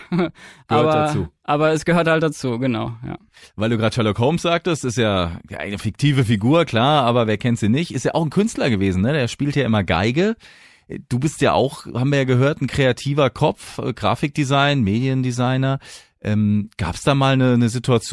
aber, dazu. aber es gehört halt dazu, genau. Ja. Weil du gerade Sherlock Holmes sagtest, ist ja eine fiktive Figur, klar, aber wer kennt sie nicht? Ist ja auch ein Künstler gewesen, ne? Der spielt ja immer Geige. Du bist ja auch, haben wir ja gehört, ein kreativer Kopf, äh, Grafikdesign, Mediendesigner. Ähm, Gab es da mal eine, eine Situation,